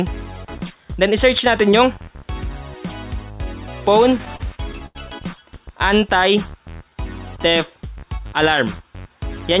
Then i-search natin yung phone anti-theft alarm. Yan